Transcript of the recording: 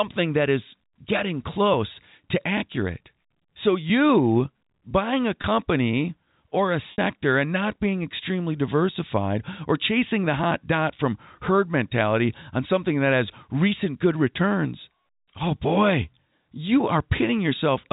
something that is getting close to accurate. So you buying a company or a sector and not being extremely diversified or chasing the hot dot from herd mentality on something that has recent good returns Oh boy, you are pitting yourself